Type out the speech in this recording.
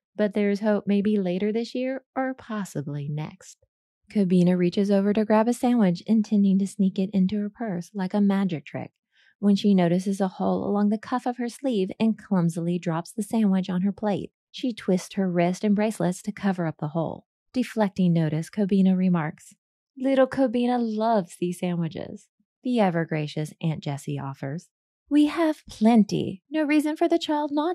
but there is hope maybe later this year or possibly next. Cobina reaches over to grab a sandwich, intending to sneak it into her purse like a magic trick when she notices a hole along the cuff of her sleeve and clumsily drops the sandwich on her plate. She twists her wrist and bracelets to cover up the hole. Deflecting notice, Cobina remarks, Little Cobina loves these sandwiches. The ever gracious Aunt Jessie offers. We have plenty. No reason for the child not